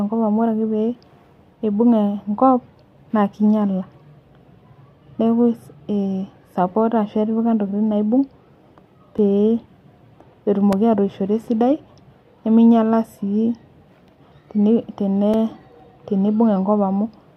enkop amu ore ake pee ibung' enkop, na kinyala. Neeku sapoota ashu etipika ntokiting naibung, pee etumoki atoishoto esidai, neminyala si tenibung enkop amu